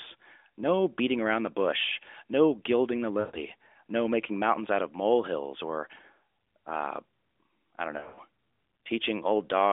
No beating around the bush, no gilding the lily, no making mountains out of molehills or, uh, I don't know, teaching old